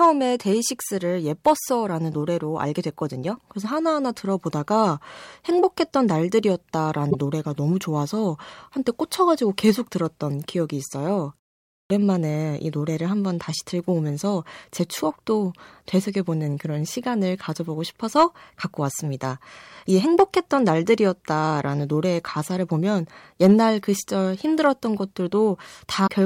처음에 데이식스를 예뻤어라는 노래로 알게 됐거든요. 그래서 하나하나 들어보다가 행복했던 날들이었다라는 노래가 너무 좋아서 한때 꽂혀가지고 계속 들었던 기억이 있어요. 오랜만에 이 노래를 한번 다시 들고 오면서 제 추억도 되새겨보는 그런 시간을 가져보고 싶어서 갖고 왔습니다. 이 행복했던 날들이었다라는 노래의 가사를 보면 옛날 그 시절 힘들었던 것들도 다